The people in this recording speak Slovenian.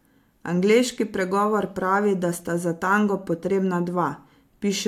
Angleški pregovor pravi, da sta za tango potrebna dva, piše